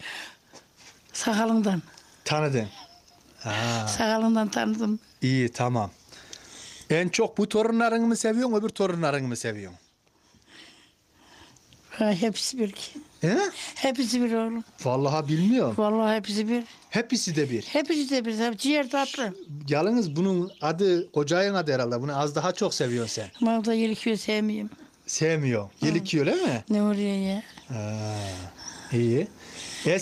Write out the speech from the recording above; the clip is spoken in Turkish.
Sakalından. Tanıdın. Ha. Sakalından tanıdım. İyi tamam. En çok bu torunlarını mı seviyorsun öbür torunlarını mı seviyorsun? Ha, hepsi bir ki. He? Hepsi bir oğlum. Vallahi bilmiyorum. Vallahi hepsi bir. Hepsi de bir. Hepsi de bir. Hep ciğer tatlı. Yalnız bunun adı, kocayın adı herhalde. Bunu az daha çok seviyorsun sen. Ben da yelikiyor sevmeyeyim. Sevmiyor. Yelikiyor öyle mi? Ne oluyor ya? Ha, iyi.